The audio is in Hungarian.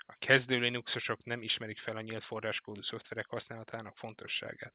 A kezdő Linuxosok nem ismerik fel a nyílt forráskódú szoftverek használatának fontosságát.